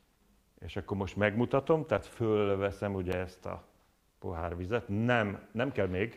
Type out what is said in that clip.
És akkor most megmutatom, tehát fölveszem ugye ezt a pohár vizet. Nem, nem kell még,